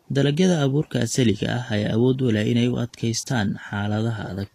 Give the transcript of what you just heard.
Dalagyada abuurka asaliga ah ayaa awood u leh inay u adkeystaan ??xaaladaha adag.